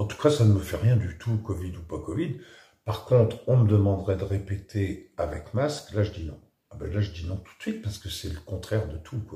en tout cas, ça ne me fait rien du tout, Covid ou pas Covid. Par contre, on me demanderait de répéter avec masque. Là, je dis non. Ah ben là, je dis non tout de suite parce que c'est le contraire de tout,